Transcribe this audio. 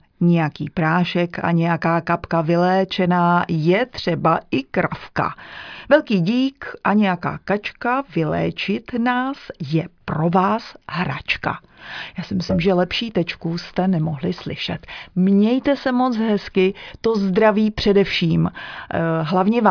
nějaký prášek a nějaká kapka vyléčená je třeba i kravka. Velký dík a nějaká kačka vyléčit nás je pro vás hračka. Já si myslím, že lepší tečku jste nemohli slyšet. Mějte se moc hezky, to zdraví především. Eh, hlavně